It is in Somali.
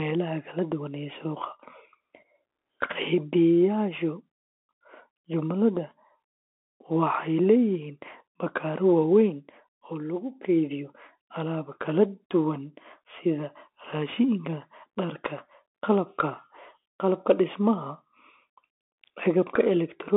meelaha kala duwan ee suuqa. Qeybiyeyaasha jumlada waxay leeyihiin bakhaarro waaweyn oo lagu kaydiyo alaab kala duwan sida raashinka, dharka, qalabka dhismaha, agabka elektarooniga